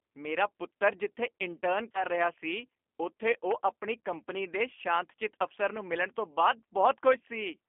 ਮੇਰਾ ਪੁੱਤਰ ਜਿੱਥੇ ਇੰਟਰਨ ਕਰ ਰਿਹਾ ਸੀ ਉੱਥੇ ਉਹ ਆਪਣੀ ਕੰਪਨੀ ਦੇ ਸ਼ਾਂਤਚਿੱਤ ਅਫ਼ਸਰ ਨੂੰ ਮਿਲਣ ਤੋਂ ਬਾਅਦ ਬਹੁਤ ਖੁਸ਼ ਸੀ ।